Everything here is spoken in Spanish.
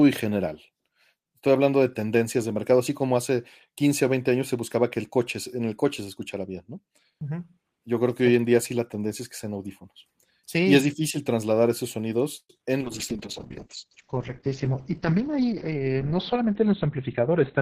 general, estoy hablando de tendencias de mercado, así como hace 15 o 20 años se buscaba que el coche, en el coche se escuchara bien, ¿no? Yo creo que hoy en día sí la tendencia es que sean audífonos. Y es difícil trasladar esos sonidos en los distintos ambientes. Correctísimo. Y también hay, eh, no solamente en los amplificadores,